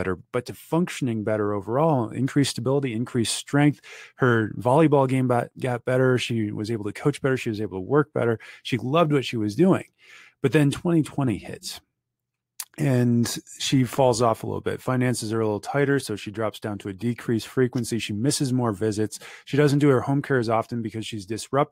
better, but to functioning better overall, increased stability, increased strength. Her volleyball game got better. She was able to coach better. She was able to work better. She loved what she was doing. But then 2020 hits and she falls off a little bit. Finances are a little tighter, so she drops down to a decreased frequency. She misses more visits. She doesn't do her home care as often because she's disrupted